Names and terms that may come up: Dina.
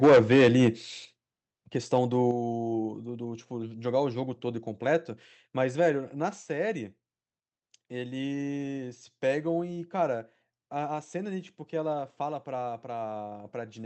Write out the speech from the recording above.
a ver ali a questão do, do, do, tipo, jogar o jogo todo e completo, mas, velho, na série. Eles pegam e, cara, a, a cena ali, tipo, que ela fala pra, pra, pra Dina